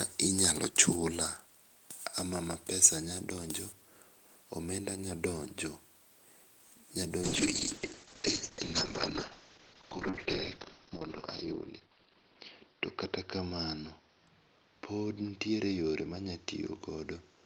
inyalo chula ama ma pesa nyalo donjo omenda nya donjo e namba na koro tek mondo ayud .To kata kamano pod nitie yo ma anyalo tiyo godo